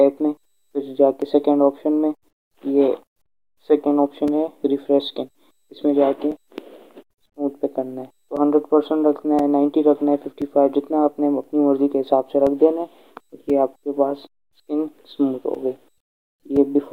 app में फिर जाके सेकंड ऑप्शन में ये सेकेंड ऑप्शन है रिफ्रेश स्किन इसमें जाके स्मूथ पे करना है तो हंड्रेड परसेंट रखना है नाइन्टी रखना है फिफ्टी फाइव जितना आपने अपनी मर्ज़ी के हिसाब से रख देना है ये आपके पास स्किन स्मूथ हो गई ये